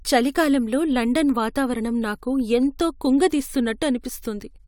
చలికాలంలో లండన్ వాతావరణం నాకు ఎంతో కుంగదీస్తున్నట్టు అనిపిస్తుంది.